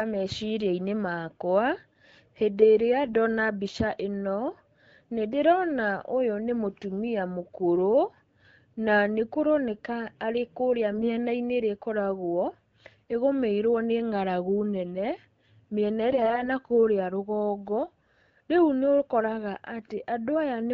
meciria-inĩ makwa, hĩndĩ ĩrĩa ndona mbica ĩno, nĩ ndĩrona ũyũ nĩ mũtumia mũkũrũ, na nĩkũroneka arĩ kũrĩa mĩena-inĩ ĩrĩa ĩkoragwo ĩgũmĩirwo nĩ ng'aragu nene, mĩena ĩrĩa ya nakũrĩa rũgongo, rĩu nĩ ũkoraga atĩ, andũ aya nĩ